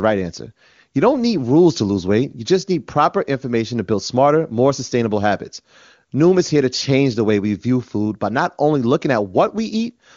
right answer? You don't need rules to lose weight. You just need proper information to build smarter, more sustainable habits. Noom is here to change the way we view food by not only looking at what we eat,